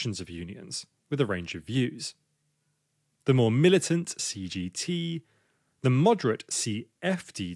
of unions with a range of views. The more militant CGT, the moderate CFDT,